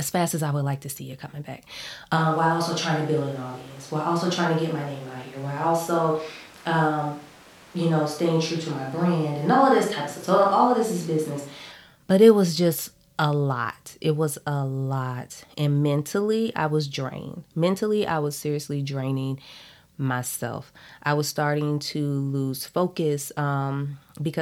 as fast as I would like to see it coming back, um, while also trying to build an audience, while also trying to get my name out here, while also, um, you know, staying true to my brand and all of this type of stuff. So all of this is business, but it was just a lot. It was a lot. And mentally, I was drained. Mentally, I was seriously draining myself. I was starting to lose focus um, because